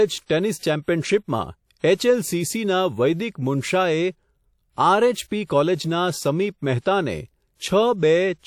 tennis ચેમ્પિયનશીપમાં, એચએલસીસીના, વૈદિક મુન્શાએ, આરએચપી કોલેજના, સમીપ મહેતાને, છ બે,